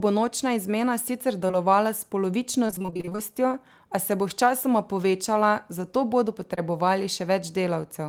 bo nočna izmena sicer delovala s polovično zmogljivostjo, a se bo sčasoma povečala, zato bodo potrebovali še več delavcev.